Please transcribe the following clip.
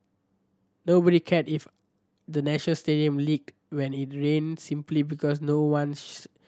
nobody cared if the National Stadium leaked when it rained simply because no ones